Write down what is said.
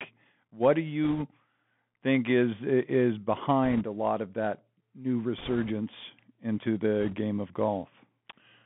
What do you think is is behind a lot of that new resurgence into the game of golf?